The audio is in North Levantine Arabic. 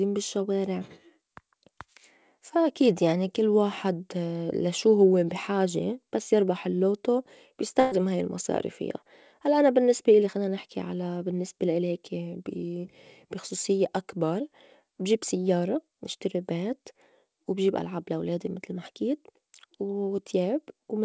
بالشوارع. فا أكيد يعني كل واحد لا شو هوّ بي حاجة بس يربح اللوتو بيستخدم هاي المصاري فيا. هلّأ أنا بالنّسبة إلي خلّينا نحكي على بالنّسبة لإلي هيكي بي بخصوصيّة أكبر بجيب سيّارة، بشتري بيت، وبجيب ألعاب لا ولادي متل ما حكيت، وتياب و من